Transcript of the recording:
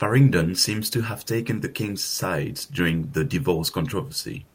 Faringdon seems to have taken the king's side during the divorce controversy.